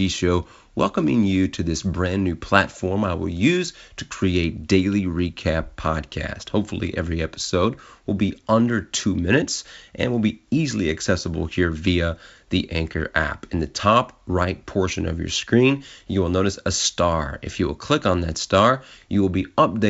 D Show, welcoming you to this brand new platform I will use to create daily recap podcast. Hopefully, every episode will be under two minutes and will be easily accessible here via the Anchor app. In the top right portion of your screen, you will notice a star. If you will click on that star, you will be updated